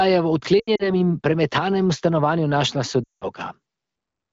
je v odklenjenem in premetanem stanovanju našla sodelavka.